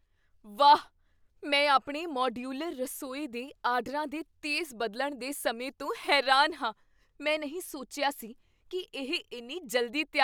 ਵਾਹ! ਮੈਂ ਆਪਣੇ ਮਾਡਿਊਲਰ ਰਸੋਈ ਦੇ ਆਰਡਰਾਂ ਦੇ ਤੇਜ਼ ਬਦਲਣ ਦੇ ਸਮੇਂ ਤੋਂ ਹੈਰਾਨ ਹਾਂ। ਮੈਂ ਨਹੀਂ ਸੋਚਿਆ ਸੀ ਕੀ ਇਹ ਇੰਨੀ ਜਲਦੀ ਤਿਆਰ